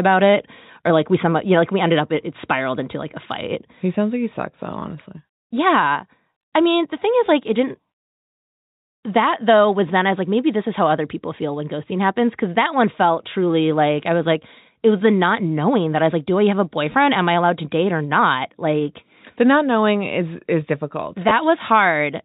about it, or like we some, you know, like we ended up it, it spiraled into like a fight. He sounds like he sucks though, honestly. Yeah, I mean, the thing is, like, it didn't that though was then I was like, maybe this is how other people feel when ghosting happens. Cause that one felt truly like I was like, it was the not knowing that I was like, do I have a boyfriend? Am I allowed to date or not? Like the not knowing is is difficult. That was hard.